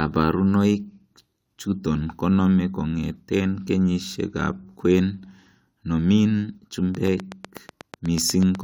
Koborunoik chuton konome kong'eten kenyisiekab kwen; nomin chumbek missing